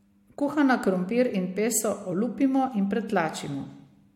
Kuhana krompir in peso olupimo in pretlačimo.